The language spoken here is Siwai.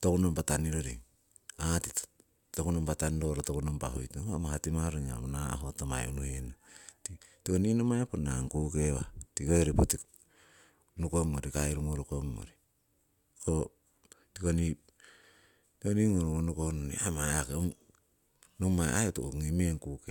toku nompah taniroring, atito toku nompa toniroro toku nompa huitong? Ho amah timah rorongemamo naa'ho tamaihunuhenong, tiko nii nommai ponnangi kukewah, tiki hoyori poti nukongori kairumorokongori ho tiko manni nommai aii tu'kingi meng